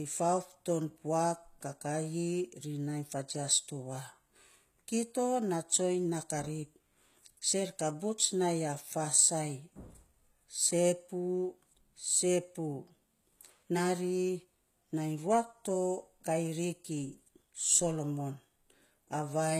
fauf puak a kakaii ri nai fajias towan. Kito na tsoiny na karip, ser kabuts n a ya fasaii, sepuu sepuu naa ri, nai ruak tokairik, soloman, a vainyh